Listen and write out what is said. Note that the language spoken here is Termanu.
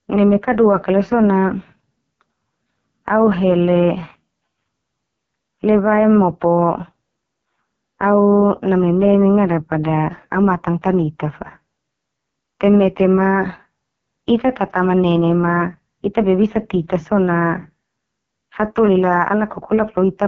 Neme kaduak iala so na au hele lebae mopo au namnenenga, daripada au matang tanita fa. Te mete ma ita ta tamanene ma ita be bisa tita so na, hatoli la ala kokolak lo ita